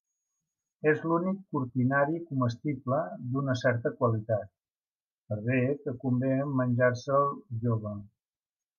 És l'únic cortinari comestible d'una certa qualitat, per bé que convé menjar-se'l jove.